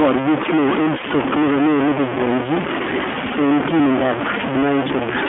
pioret neo en Stock neganyalu kobwanji en kimindap United